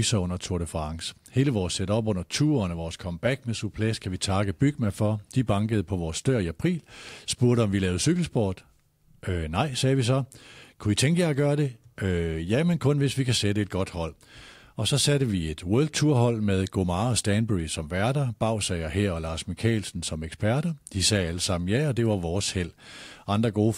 under Tour de France. Hele vores setup under turen og vores comeback med Suples kan vi takke Bygma for. De bankede på vores dør i april, spurgte om vi lavede cykelsport. Øh, nej, sagde vi så. Kunne I tænke jer at gøre det? Øh, ja, men kun hvis vi kan sætte et godt hold. Og så satte vi et World Tour-hold med Gomar og Stanbury som værter, Bagsager her og Lars Mikkelsen som eksperter. De sagde alle sammen ja, og det var vores held. Andre gode